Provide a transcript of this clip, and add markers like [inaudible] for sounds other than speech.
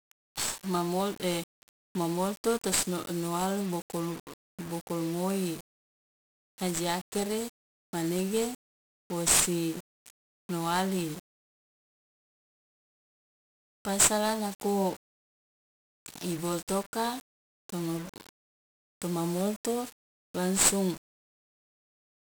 [noise] ma mol- [hesitation] ma molto to si noalu bokol ngoi, aje akere manege wosi noali pasala nako i boltoka toma toma molto langsung